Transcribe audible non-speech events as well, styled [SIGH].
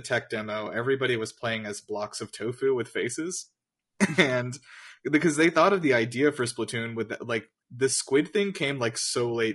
tech demo, everybody was playing as blocks of tofu with faces. [LAUGHS] and because they thought of the idea for Splatoon with like the squid thing came like so late